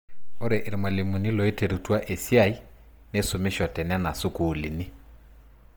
Ore irmalimuni loiterutua e siaai neisumisho te nena sukuulini.